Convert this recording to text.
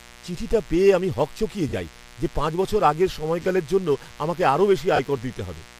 চিঠিটা পেয়ে আমি হকচকিয়ে যাই যে পাঁচ বছর আগের সময়কালের জন্য আমাকে আরও বেশি আয়কর দিতে হবে!